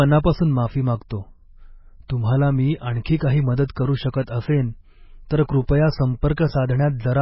मनापासून माफी मागतो! तुम्हाला मी आणखी काही मदत करू शकत असेन तर कृपया संपर्क साधण्यात